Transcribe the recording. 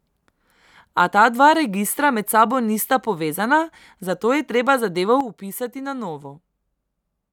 A ta dva registra med sabo nista povezana, zato je treba zadevo vpisati na novo.